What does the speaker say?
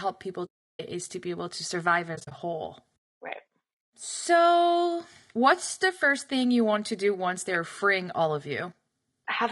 help people is to be able to survive as a whole. Right. So What's the first thing you want to do once they're freeing all of you? Have